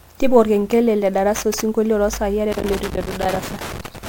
tipikia olkengele le darasa osinkolio to saai are eton eitu eiteru darasa